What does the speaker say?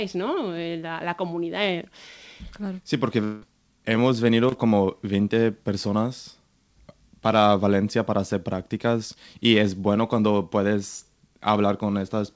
¿no? Eh, la, la comunidad. Eh. Sí, porque hemos venido como 20 personas para Valencia para hacer prácticas y es bueno cuando puedes hablar con estas